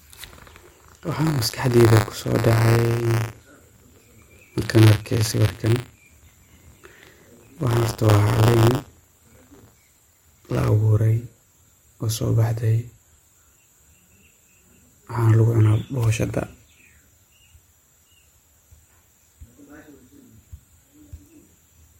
Waxaa maskaxdeyda kusoo dhacay markaan arke sawirkan ,waxan horta waa caleen la awuuray oo soo baxday ,waxaana lagu cunaa boshada .